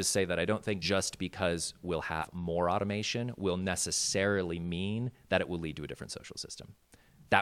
just say that I don't think just because we'll have more automation will necessarily mean that it will lead to a different social system that